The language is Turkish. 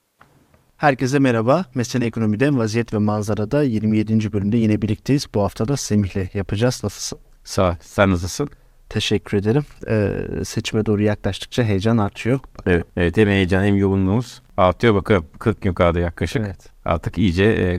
Herkese merhaba. Mesele Ekonomi'den Vaziyet ve Manzara'da 27. bölümde yine birlikteyiz. Bu hafta da Semih'le yapacağız. Nasılsın? Sağ ol. Sen nasılsın? Teşekkür ederim. Ee, seçime doğru yaklaştıkça heyecan artıyor. Evet, evet hem heyecan hem yoğunluğumuz artıyor. Bakın 40 gün kaldı yaklaşık. Evet. Artık iyice e,